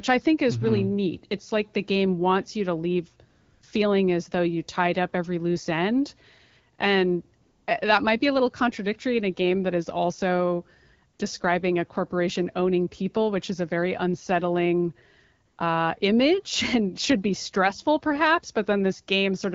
I think is mm-hmm. really neat. It's like the game wants you to leave feeling as though you tied up every loose end. And uh, that might be a little contradictory in a game that is also describing a corporation owning people, which is a very unsettling uh, image and should be stressful, perhaps. But then this game sort